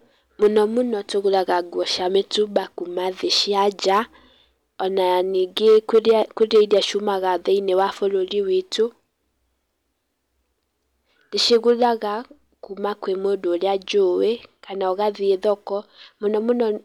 Mũno mũno tũgũraga guo cia mĩtumba kuuma cia nja, ona ningĩ kũrĩa iria ciumaga thĩinĩ wa bũrũri witũ. Nĩcio ngũraga kuma kwĩ mũndũ ũrĩa njũĩ kana ũgathiĩ thoko. Mũno mũno